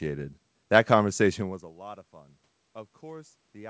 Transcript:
appreciated. That conversation was a lot of fun. Of course, the